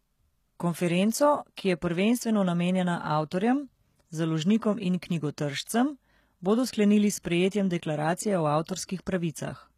Konferenco, ki je prvenstveno namenjena avtorjem, založnikom in knjigotržcem, bodo sklenili s sprejetjem deklaracije o avtorskih pravicah.